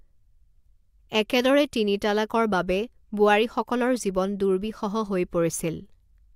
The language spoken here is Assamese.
একেদৰে তিনি তালাকৰ বাবে বোৱাৰীসকলৰ জীৱন দুৰ্বিষহ হৈ পৰিছিল।